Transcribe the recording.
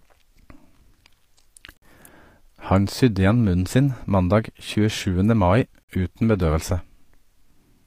- Han sydde igjen munnen sin mandag 27. mai uten bedøvelse.